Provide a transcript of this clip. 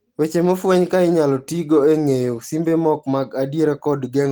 Weche mofweny ka inyalo tigo e ng'eyo simbe mok mag adiera kod ngeng'o